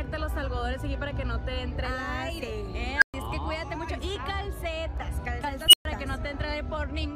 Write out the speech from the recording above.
ponerte los algodones aquí para que no te entre ah, aire. ¿eh? es que cuídate mucho. y calcetas, por ningún